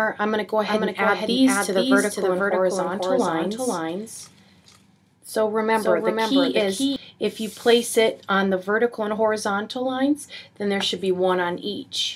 I'm going to go ahead and add these to the vertical and horizontal lines. So remember, the key is if you place it on the vertical and horizontal lines, then there should be one on each.